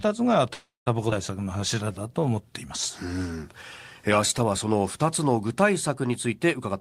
二つがタバコ対策の柱だと思っています。うん明日はその二つの具体策について伺っ